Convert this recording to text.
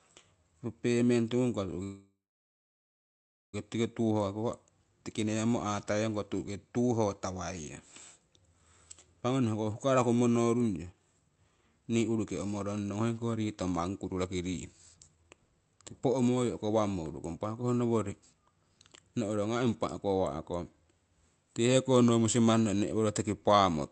Ho pemengti ngung ko ngungko tiko tu'ki tuhoo tuuho tawaiyong uni, hoko tiki newa. Impah ongi hoko hukaraku monongyoo nii uruki omoronong hoiko riito manguru roki riino po'moyu roki ukowammo uururong, ho koh nowori nohrong aii impa uukowahkong tii heko no musimanno nehworo tiki paamo